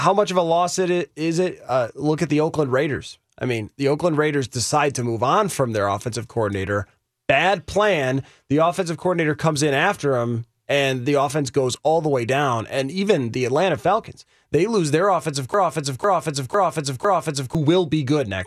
how much of a loss it is it? Uh, look at the Oakland Raiders. I mean, the Oakland Raiders decide to move on from their offensive coordinator. Bad plan. The offensive coordinator comes in after him, and the offense goes all the way down. And even the Atlanta Falcons, they lose their offensive will be good next